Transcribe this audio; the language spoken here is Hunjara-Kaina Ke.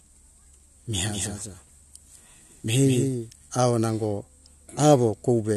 mi aza mi awo nango awo kove